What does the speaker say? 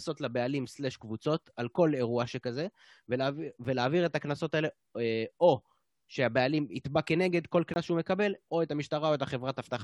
לבעלים סלש קבוצות על כל אירוע שכזה, ולהעביר, ולהעביר את הקנסות האלה, אה, או שהבעלים יתבע כנגד כל קנס שהוא מקבל, או את המשטרה או את החברת אבטחה